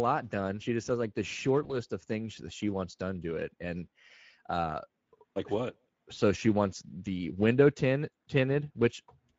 lot done. She just has like the short list of things that she wants done to it, and uh, like what? So she wants the window tin tinted, which,